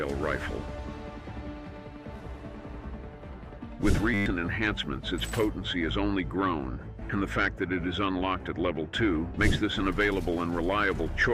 rifle. With recent enhancements, its potency has only grown, and the fact that it is unlocked at level 2 makes this an available and reliable